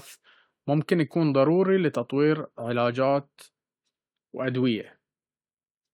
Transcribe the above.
ممكن يكون ضروري لتطوير علاجات وأدوية،